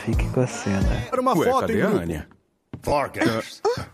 fique com a cena. Era uma Ué, foto, cadê a Anya? Forkers, ah.